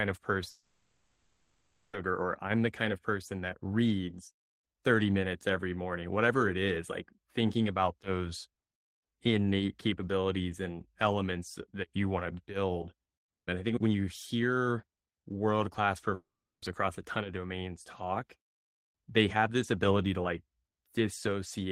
of person sugar, or I'm the kind of person that reads 30 minutes every morning, whatever it is, like thinking about those innate capabilities and elements that you want to build. And I think when you hear world class across a ton of domains talk, they have this ability to like dissociate